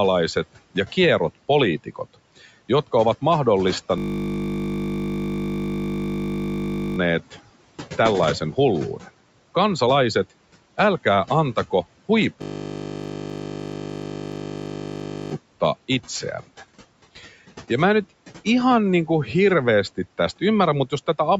maalaiset ja kierrot poliitikot, jotka ovat mahdollistaneet tällaisen hulluuden. Kansalaiset, älkää antako huiputtaa itseänne. Ja mä nyt ihan niin kuin hirveästi tästä ymmärrän, mutta jos tätä